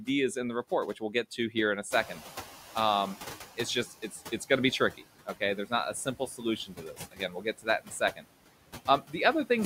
ideas in the report, which we'll get to here in a second. Um, it's just it's it's going to be tricky. Okay, there's not a simple solution to this. Again, we'll get to that in a second. Um, the other things